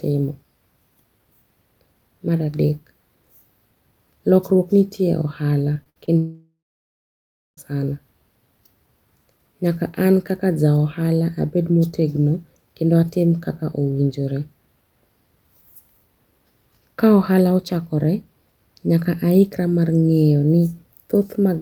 matimo. Mar adek, lokruok nitie ohala kendo saana. Nyaka an kaka ja ohala abed motegno kendo atim kaka owinjore. Ka ohala ochakore nyaka aikra mar ng'eyo ni thoth mag